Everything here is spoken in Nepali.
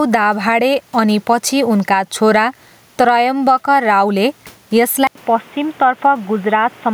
दाभाडे अनि पछि उनका छोरा त्र्यम्बकरावले यसलाई पश्चिमतर्फ गुजरातसम्म